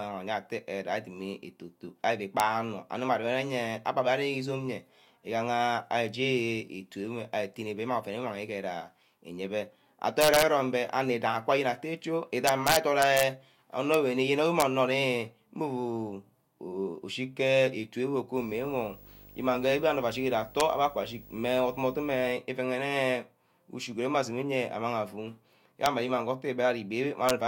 igaha atteh gadimi atutu gba anor anim yene abara izome ye igaha ari je ituewe ari tene meh ga iyebeh. Adirn ero-rome beh anidagi akwa ayene atteh cho abbe adot re anor wor nni, beh meh ewe oh imange obio onor abba ashi gor abbe ka adhi mmeh odu-dumor onor ke iueghehe nne udsige ewe auegnimeh amang afu gamah ayen ma ngee otu ari abeg ewe